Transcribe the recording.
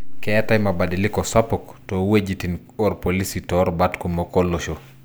Keetai mabadiliko sapuk toowuejitin orpolisi torubat kumok olosho.